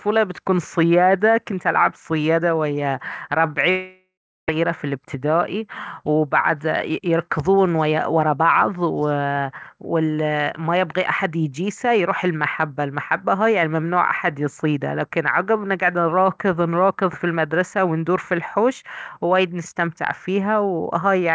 بتكون صيادة، كنت العب صيادة ويا ربعي صغيرة في الإبتدائي وبعد يركضون ويا ورا بعض والي ما يبغي احد يجيسه يروح المحبة ، المحبة هاي يعني ممنوع احد يصيده لكن عقب نقعد نراكض نراكض في المدرسة وندور في الحوش ووايد نستمتع فيها وهاي